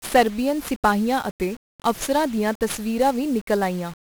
Serbian ਸਿਪਾਹੀਆਂ ਅਤੇ ਅਫਸਰਾਂ ਦੀਆਂ ਤਸਵੀਰਾਂ ਵੀ ਨਿਕਲ ਆਈਆਂ.